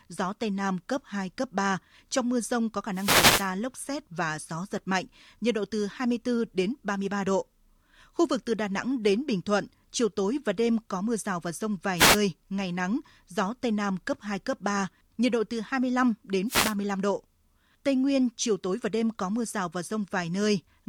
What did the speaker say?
gió Tây Nam cấp 2, cấp 3. Trong mưa rông có khả năng xảy ra lốc xét và gió giật mạnh, nhiệt độ từ 24 đến 33 độ. Khu vực từ Đà Nẵng đến Bình Thuận, chiều tối và đêm có mưa rào và rông vài nơi, ngày nắng, gió Tây Nam cấp 2, cấp 3, nhiệt độ từ 25 đến 35 độ. Tây Nguyên, chiều tối và đêm có mưa rào và rông vài nơi,